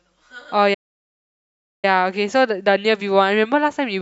orh ya okay so the the near Vivo one I remember last time we